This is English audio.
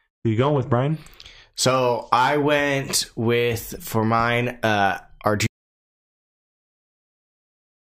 Who you going with, Brian? So I went with for mine uh, R2D2